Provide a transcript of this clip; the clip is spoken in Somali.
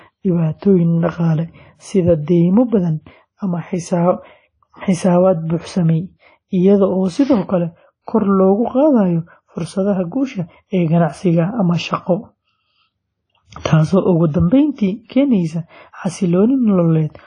dhibaatooyin dhaqaale sida deymo badan ama xisaabaad buuxsamay, iyadoo sidoo kale kor loogu qaadayo fursadaha guusha ee ganacsi ama shaqo, taasoo ugu dambeyntii keeneysa xasillooni nololeed,